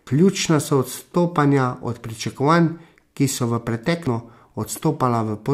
Ključna so odstopanja od pričakovanj, ki so v preteklem tednu odstopala v